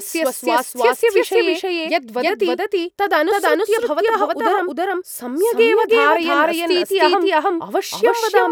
स्वस्य स्वास्थ्यस्य विषये यत् वदति तदनुसृत्य भवतः उदरं सम्यगेव धारयन् अस्तीति अहम् अवश्यं